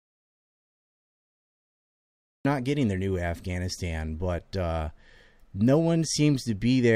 casualties not getting their new Afghanistan, but uh, no one seems to be